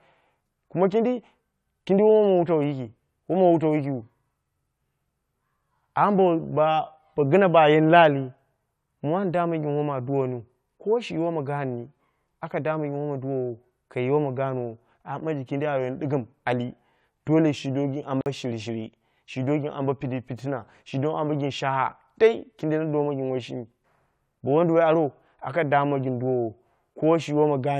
kuma kindi, kindi woma wutau yiki woma wutau yikiu. Amma bo gina a yen la'ali mu an damma gin woma duwoniu. Kowa shi ye wom ganni. Aka damma gin woma duwowou, kai ye won ganwo. Amma ɓanje kindi a yeni diggim ali. Dole shi do gin ambo shiri shiri, shi do gin ambo pitina shi do gin sha'a, dai kindi na doma gin woyi shimi, bo woi wonduwoi arwo aka damma din duwowo, koma shi woma